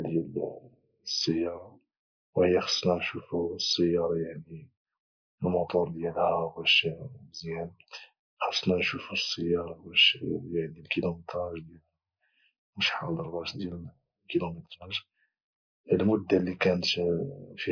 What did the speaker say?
ديال السياره وهي خصنا نشوفوا السياره يعني الموتور ديالها واش مزيان خاصنا نشوفوا السياره واش يعني الكيلومتراج ديالها وشحال ضربات ديال الكيلومتراج المده اللي كانت